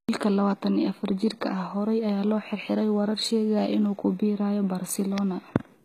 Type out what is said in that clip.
Wiilka lawatan iyo afar jirka ah horay ayaa loo xirxiray warar sheegaya in uu ku biirayo Barcelona.